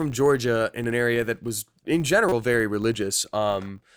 from Georgia in an area that was in general very religious. Um